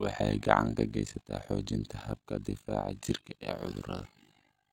Waxay gacan ka geysataa xoojinta habka difaaca jirka ee cudurrada.